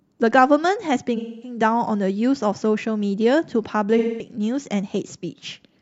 the government has been down on the use of social media to publish news and hate speech